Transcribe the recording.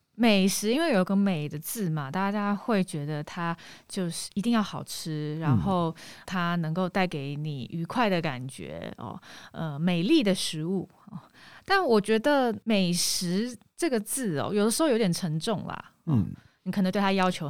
美食，因为有个“美”的字嘛，大家会觉得它就是一定要好吃，然后它能够带给你愉快的感觉哦。呃，美丽的食物，但我觉得“美食”这个字哦，有的时候有点沉重啦。嗯。你可能对他要求